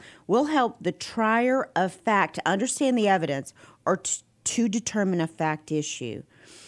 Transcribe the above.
will help the trier of fact to understand the evidence or t- to determine a fact issue.